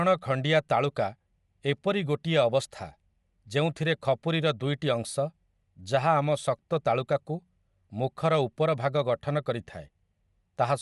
ଖଣ୍ଡିଆ ତାଳୁକା ଏପରି ଗୋଟିଏ ଅବସ୍ଥା, ଯେଉଁଥିରେ ଖପୁରିର ଦୁଇଟି ଅଂଶ, ଯାହା ଆମ ଶକ୍ତ ତାଳୁକାକୁ, ମୁଖର ଉପର ଭାଗ ଗଠନ କରିଥାଏ, ତାହା